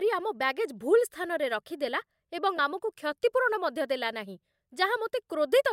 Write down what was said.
ଧରି ଆମ ବ୍ୟାଗେଜ୍ ଭୁଲ୍ ସ୍ଥାନରେ ରଖିଦେଲା ଏବଂ ଆମକୁ କ୍ଷତିପୂରଣ ମଧ୍ୟ ଦେଲା ନାହିଁ, ଯାହା ମୋତେ କ୍ରୋଧିତ